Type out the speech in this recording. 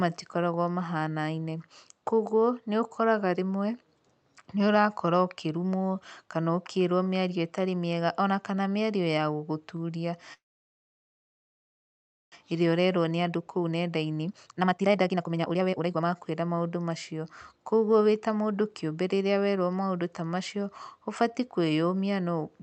matikoragwo mahanaine. Koguo nĩũkoraga rĩmwe, nĩ ũrarũmwo ũrakora ũkĩrumwo, mĩario ĩtarĩ mĩega kana mĩario ĩtarĩ ya gũgũturia ĩrĩa ũrerwo kũu ng'enda-inĩ. Na matirenda kũmenya ũrĩa ũraigua makũĩra maũndũ macio. Koguo wĩta mũndũ kĩũmbe rĩrĩa werwo maũndu ta macio, ũbatiĩ kũĩyũmia na,